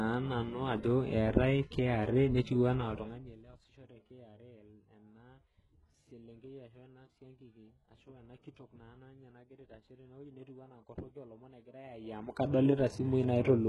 naa nanu eetae KRA netiu enaa oltung'ani ele loosisho te KRA ena selenkei ashu ene kitok naa nagira aitashe teneweji netiu anaa inkoroi oo lomon eigirai aitayu amu kadolita simui